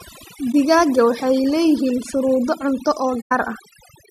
Digaagga waxay leeyihiin shuruudo cunto oo gaar ah.